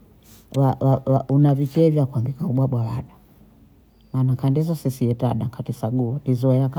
wa- wa- wa unavicheza kwanza ubwabwa wada na makande sasa siyatada katisaguo dizoea ka